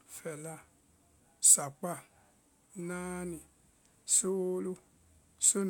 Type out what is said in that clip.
fɛla, sakpá, náani, soolu,